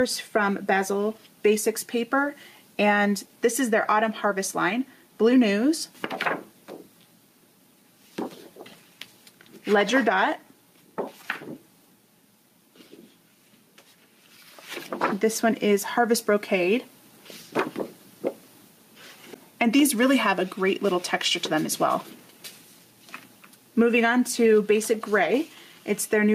from Bazzill Basics Paper, and this is their Autumn Harvest line. Blue News, Ledger Dot, this one is Harvest Brocade, and these really have a great little texture to them as well. Moving on to BasicGrey. It's their new